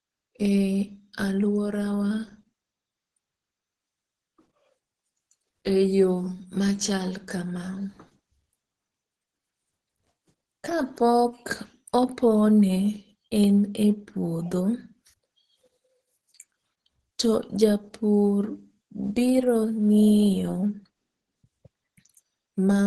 e alworawa e yoo machal kam kapok opone en e puodho to japur biro ngiyo